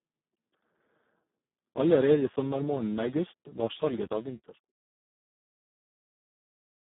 Allerede i sommermåneden august var salget av vintersko i gang for fullt.